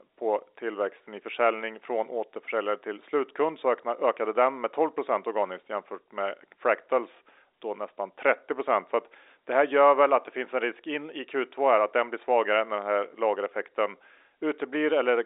på tillväxten i försäljning från återförsäljare till slutkund så ökade den med 12 organiskt jämfört med Fractals då nästan 30 Så att det här gör väl att det finns en risk in i Q2 här att den blir svagare när den här lagereffekten uteblir eller